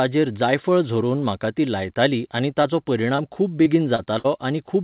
ताचेर जायफळ झरोवन म्हाका ती लायताली आनी ताचो परिणाम खूब बेगीन जातालो आनी खूब